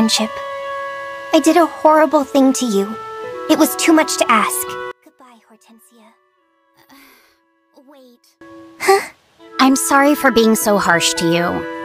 friendship. I did a horrible thing to you. It was too much to ask. Goodbye, Hortensia. wait. Huh? I'm sorry for being so harsh to you.